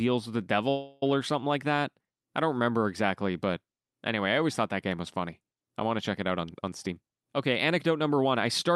deals with the devil or something like that. I don't remember exactly, but anyway, I always thought that game was funny. I want to check it out on, on Steam. Okay, anecdote number one I started